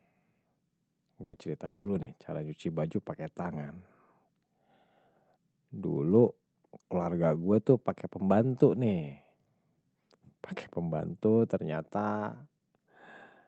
gue cerita nih, cara nyuci baju pakai tangan dulu, keluarga gue tuh pake pembantu nih pake pembantu ternyata